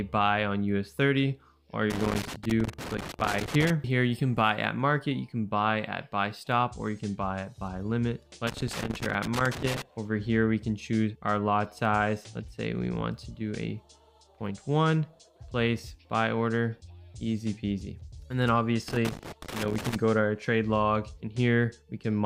buy on US 30. All you're going to do, click buy here. Here you can buy at market, you can buy at buy stop, or you can buy at buy limit. Let's just enter at market. Over here, we can choose our lot size. Let's say we want to do a 0.1, place, buy order, easy peasy. And then obviously, you know, we can go to our trade log and here we can